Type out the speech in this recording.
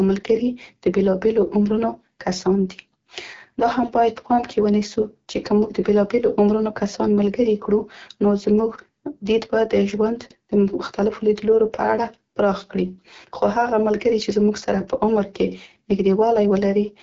ملګري د بیلابیلو عمرونو کسان دي. دا هم باید په پام کې ونیسو چې که موږ د بیلابیلو عمرونو کسان ملګري کړو نو زموږ دید به د ژوند د مختلفو لید لورو په اړه پراخ کړي، خو هغه ملګري چې زموږ سره په عمر کې نیږدې والی ولري،